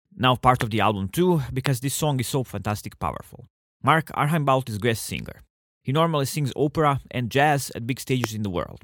now part of the album too, because this song is so fantastic powerful. Mark Arheimbault is guest singer. He normally sings opera and jazz at big stages in the world.